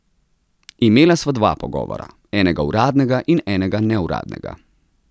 Imela sva dva pogovora, enega uradnega in enega neuradnega.